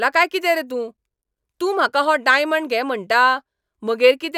काय कितें रे तूं? तूं म्हाका हो डायमंड घे म्हणटा? म्हगेर कितें